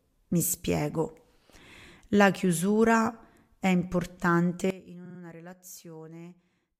Mi spiego. La chiusura è importante in una relazione